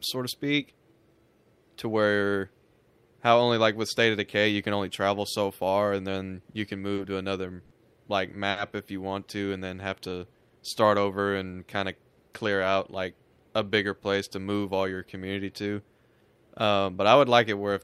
so to speak, to where how only like with State of Decay you can only travel so far and then you can move to another like map if you want to and then have to start over and kind of clear out like a bigger place to move all your community to. Um, but I would like it where if